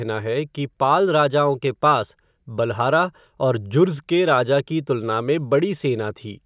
कहना है कि पाल राजाओं के पास बलहारा और जुर्ज़ के राजा की तुलना में बड़ी सेना थी।